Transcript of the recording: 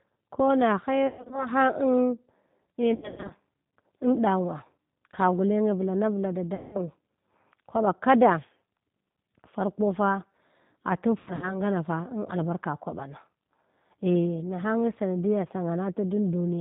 ko na hera hang an inana anɗangwo kagh gulaye vlana vla dadamang kwaba kada farkofa atanfa nahang nganafa an albarka kwaɓana, eh nahange sanadiya sanganata dan duniyana